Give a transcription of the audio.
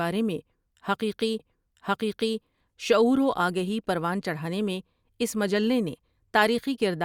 بارے میں حقیقی شعور و آ گہی پروان چڑھانے میں اس مجلے نے تاریخی کردار